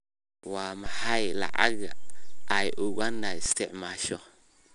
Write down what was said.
Waa maxay lacag ay Uganda isticmaasho?